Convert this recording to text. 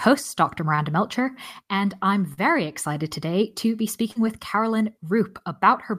hosts, Dr. Miranda Melcher, and I'm very excited today to be speaking with Caroline Roope about her